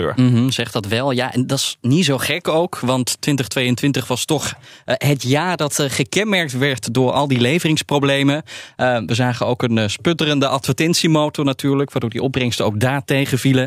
Mm zegt dat wel, ja. En dat is niet zo gek ook, want 2022 was toch eh, het jaar dat eh, gekenmerkt werd door al die leveringsproblemen. Eh, we zagen ook een sputterende advertentiemotor natuurlijk, waardoor die opbrengsten ook daar tegenvielen.